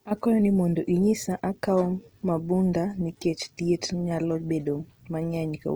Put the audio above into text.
akwayo ni modo inyisa akao mabunda nikech liet nyalo bedo mang'eny